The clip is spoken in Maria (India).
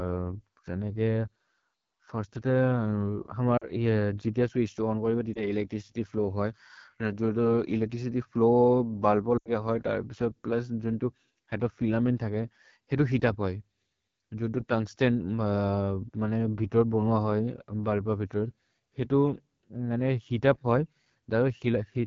जनके फिर्स्तते हमर् ये जित्य स्वित्छ् तो ओन् करिव जित्य एलेच्त्रिचित्य् फ्लोव् होइ न। जोदो एलेच्त्रिचित्य् फ्लोव् बल्प लगे होइ त एपिशोद् प्लुस् जुन्तो है तो फिलमेन्त् थके हेतु हेअत् उप् होइ जोन्तो। तुन्ग्स्तेन् मा माने वितोर् बोन्व होइ बल्प वितोर् हेतु नाने हेअत् उप् होइ